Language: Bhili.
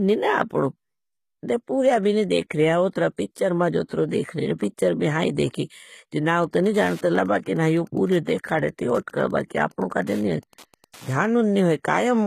नहीं ना आपनों, देख पूर्या भी नहीं देख रहा हूँ। उतरा पिच्चर मां हैं देखी, ती नाउत नहीं जानते लगा, कि नाउत पूर्या देखा रहे थी। उठकल बाकि, आपनों काजे नहीं, ध्यानों नहीं होई, कायम